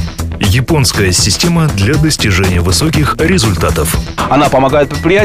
Японская система для достижения высоких результатов. Она помогает предприятиям